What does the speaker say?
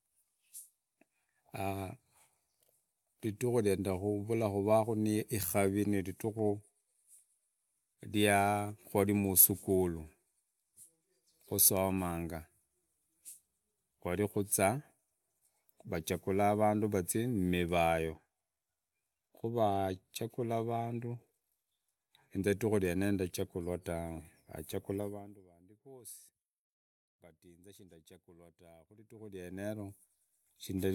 ridiku rya ndavura kuraaku kurakuu ikarii ni ridiku rya kwari musukuru husomanga kwari kuzaa wachagula vandu vazi mvivago, kuva chaguta vandu inzi ridiku ryenero ndachagulwa tawe, vachagula vandu vandi vosi but inze ndachagulwa tawe, ridikų ryenero sindari